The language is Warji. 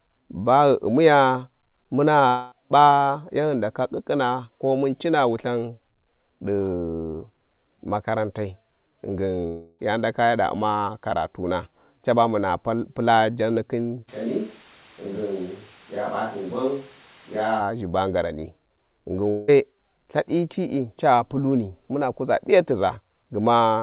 ba ghi u'miya muna, p'a yan ghi ndaka khi-khing ko mun Cina wulthan di makarantai ghingin ndaka ya da u'ma karatuna caba muna pul- pula jani khin cani ghingin ja p'allhin qwan ya ghiba ngarani ghingin we lthadi cí ca puluni muna kuza piyatiza gma